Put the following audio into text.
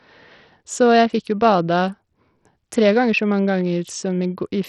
Så jeg fikk jo bada tre ganger så mange ganger som i gå i